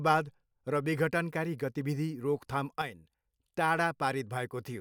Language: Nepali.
र विघटनकारी गतिविधि, रोकथाम, ऐन, टाडा, पारित भएको थियो।